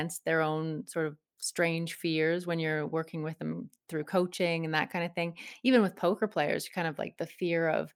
against their own sort of strange fears when you're working with them through coaching and that kind of thing. Even with poker players, kind of like the fear of,